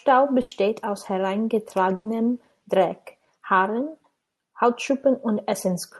Hausstaub besteht aus hereingetragenem Dreck, Haaren, Hautschuppen und Essenskrümeln.